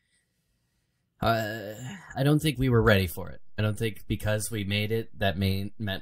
uh, I don't think we were ready for it. don't think because we made it that mean meant